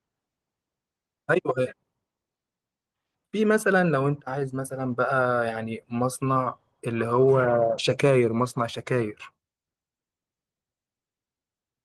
ايوه في مثلا لو انت عايز مثلا بقى يعني مصنع اللي هو شكاير مصنع شكاير